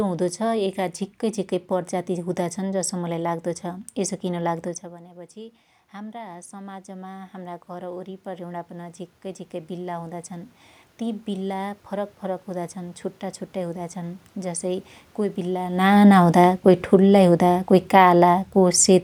हुदो छ यैका झिक्कै झिक्कै प्रजाती हुदा छन जसो मुलाई लाग्दो छ । यसो किन लाग्दो छ भन्यापछि हाम्रा समाजमा हाम्रा घर वरिपरिउणा पन झिक्कै झिक्कै बिल्ला हुदा छन् । ति बिल्ला फरक फरक हुदा छन् । छुट्टा छुट्टै हुदाछन् । जसै कोइ बिल्ला नाना हुदा कोई बिल्ला ठुल्लाई हुदा काई काला को सेता